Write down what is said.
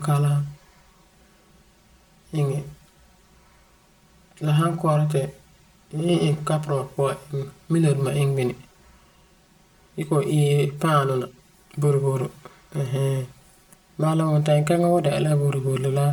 kalam. Iŋɛ, ti la san kɔrɛ ti n iŋɛ iŋɛ cap duma puan iŋɛ milo iŋɛ. Gee kɔ'ɔm ee paanu na. Boroboro ɛɛn hɛɛn Bala la wuntɛɛnkaŋa wan dɛna la boroboro la